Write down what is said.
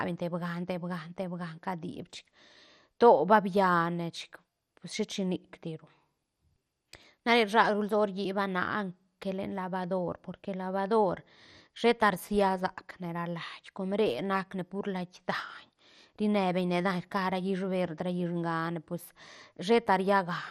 beñ te bga te bga te bga ca diïb chic to ba biane chic pues shet shi nic diru na re sag ru lsoa rlliba na a que len labador porque labador sheta rsia sac ne ra lait com re nac ne por lait daiñ ri ne beñne daiñ rca ra llis verd llis ngna ne pues sheta rlla ga